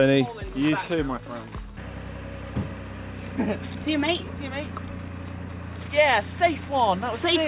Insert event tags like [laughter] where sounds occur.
journey. You back. too, my friend. See [laughs] you, mate. See you, mate. Yeah, safe one. That was safe sick.